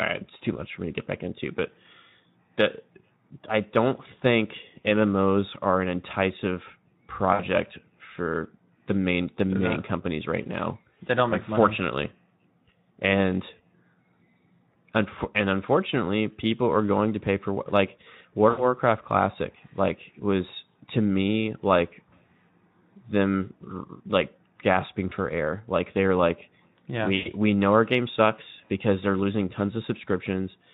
right, it's too much for me to get back into. But that I don't think MMOs are an enticing project for the main the main companies right now. They don't make unfortunately. money. Unfortunately. And and unfortunately, people are going to pay for like World Warcraft Classic like was to me like them like gasping for air. Like they're like yeah. We we know our game sucks because they're losing tons of subscriptions